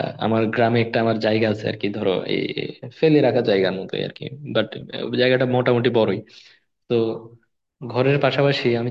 আমার গ্রামে একটা আমার জায়গা আছে আর কি ধরো এই ফেলে রাখা জায়গার মতোই আর কি বাট জায়গাটা মোটামুটি বড়ই তো ঘরের পাশাপাশি আমি